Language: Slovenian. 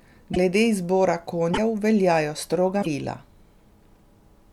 Glede izbora konjev veljajo stroga merila.